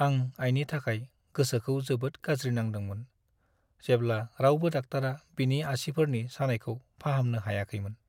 आं आइनि थाखाय गोसोखौ जोबोद गाज्रि नांदोंमोन, जेब्ला रावबो डाक्टारा बिनि आसिफोरनि सानायखौ फाहामनो हायाखैमोन।